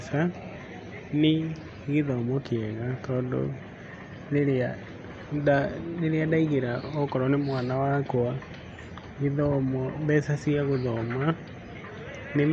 nĩ gĩthomo kĩega tondũ rĩrĩa nda rĩrĩa ndaigĩra okorwo nĩ mwana wakwa gĩthomo mbeca cia gũthoma,